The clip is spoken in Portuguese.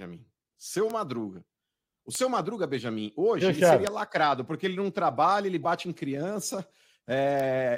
Benjamin. Seu Madruga. O seu Madruga, Benjamin, hoje ele seria lacrado, porque ele não trabalha, ele bate em criança, é,